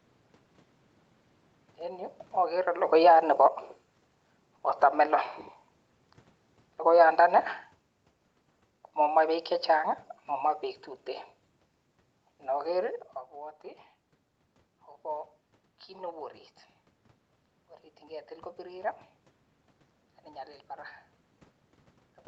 En yu Agere lokoyat Nebo [water melon] lokoyandani komamae bek chechang amomoche bek tuten inager abwoti kit neu orit ngetil kobirir lakini nyalil barak